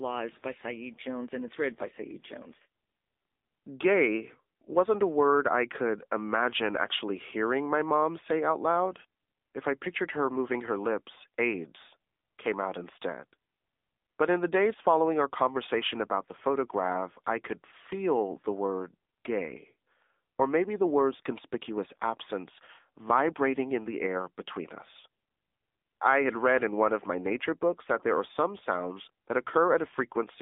Lives by Saeed Jones, and it's read by Saeed Jones. Gay wasn't a word I could imagine actually hearing my mom say out loud. If I pictured her moving her lips, AIDS came out instead. But in the days following our conversation about the photograph, I could feel the word gay, or maybe the word's conspicuous absence, vibrating in the air between us. I had read in one of my nature books that there are some sounds that occur at a frequency